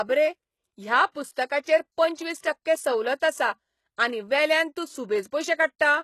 रे! ह्या पुस्तकाचेर पंचवीस टक्के सवलत आसा, आनी वेल्यान तूं सुबेज पयशे काडटा?